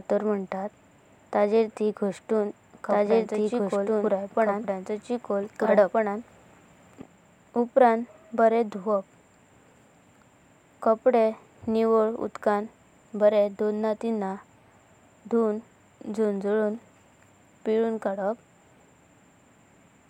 फाँतर मनता। ताजेर ते गश्तूना कापड्यानाचो चिकोल पूर्यापणा कड़पा। उपरांत बारें दुवाप, कापडे निबाल उदकांत बारें दोन तिनां दुवां झंझाळों पिलूना कड़पा।